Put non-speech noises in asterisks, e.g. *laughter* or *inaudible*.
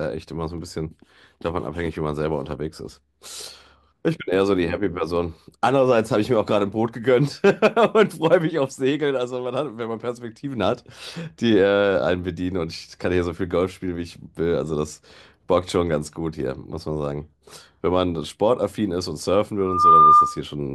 äh, echt immer so ein bisschen davon abhängig, wie man selber unterwegs ist. Ich bin eher so die Happy-Person. Andererseits habe ich mir auch gerade ein Boot gegönnt *laughs* und freue mich auf Segeln. Also man hat, wenn man Perspektiven hat, die äh, einen bedienen. Und ich kann hier so viel Golf spielen, wie ich will. Also das bockt schon ganz gut hier, muss man sagen. Wenn man sportaffin ist und surfen will und so, dann ist das hier schon